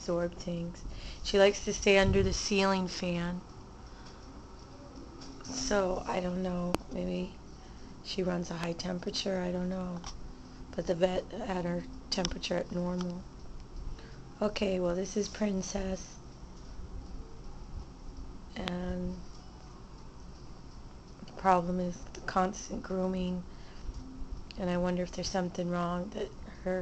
absorb things. She likes to stay under the ceiling fan. So I don't know. Maybe she runs a high temperature. I don't know. But the vet had her temperature at normal. Okay, well this is Princess. problem is the constant grooming. And I wonder if there's something wrong that her